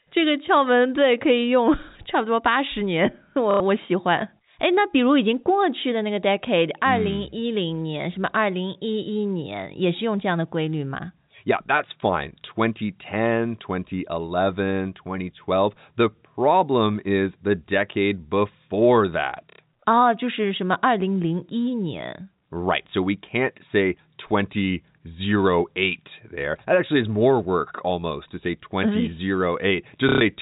这个窍门对，可以用差不多八十年，我我喜欢。哎，那比如已经过去的那个 Yeah, that's fine. 2010, 2011, 2012. The problem is the decade before that. 哦，就是什么二零零一年。right. So we can't say 2008 there. That actually is more work almost to say 2008. Mm-hmm. Just say